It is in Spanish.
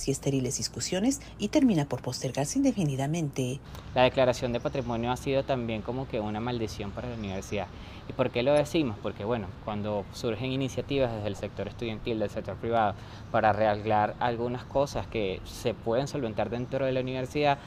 y estériles discusiones y termina por postergarse indefinidamente. La declaración de patrimonio ha sido también como que una maldición para la universidad. ¿Y por qué lo decimos? Porque bueno, cuando surgen iniciativas desde el sector estudiantil, del sector privado, para arreglar algunas cosas que se pueden solventar dentro de la universidad,